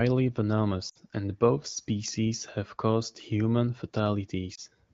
highly venomous, and both species have caused human fatalities.